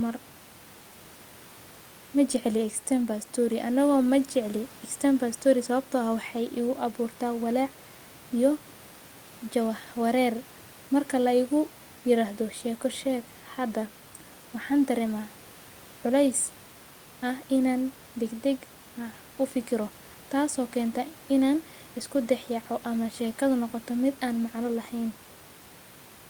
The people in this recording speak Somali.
mar. Majecley Extempore Story anagoo majecley Extempore Story sababtoo ah waxay igu abuurto walaac iyo jawaax reer marka la igu yiraahdo sheeko sheeg hadda waxaan tarimaa culeys ah inaan degdeg ah u fikiro taasoo keenta inaan isku dhex yaco ama sheekad noqoto mid aan macano lahayn.